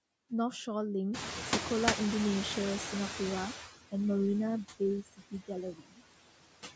Northshore Link Sekolah Indonesia Singapura and Marina Bay City Gallery